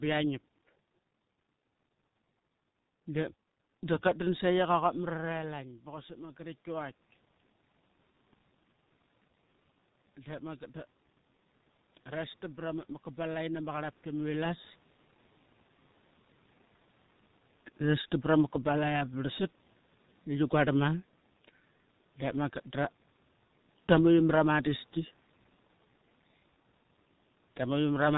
biyanap dep kadan saqi i qaquap manarling ba quasik manget ip qivaitk. Dep manget drestam brama kabalaqi nama qarapki ama vilas, drestam brama kabalaqi ba varsat, guarama depmanget dramuyi marama diski, tamuqi marama.